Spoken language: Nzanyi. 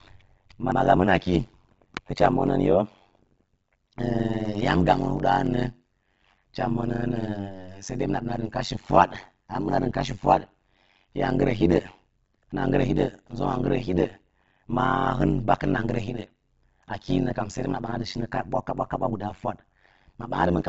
ma gamɨn akɨ, hɨcha monən, yam gamɨn huɗə nə? Hichamonənɨ sai dai hɨmɨna ɓɨnadɨn kashi fwaɗ. Hiya nggɨrə hiɗə, hɨna nggɨrə hiɗə, nzəngwa nggɨrə hiɗə. Ma hin bakin hɨnki nggɨrə hiɗə akɨ nə ja sai hɨmɨna ɓana shinə kaɓwa kaɓwa guda fwaɗ. Ma ɓanadɨnmɨn